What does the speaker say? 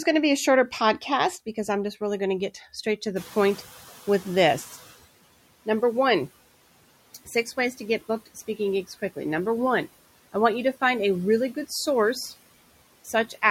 going to be a shorter podcast because I'm just really going to get straight to the point with this. Number one, six ways to get booked speaking gigs quickly. Number one, I want you to find a really good source, such